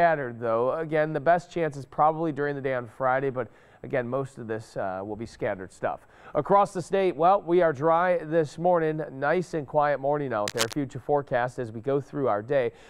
scattered, though. Again, the best chance is probably during the day on Friday, but again, most of this uh, will be scattered stuff. Across the state, well, we are dry this morning. Nice and quiet morning out there. Future forecast as we go through our day.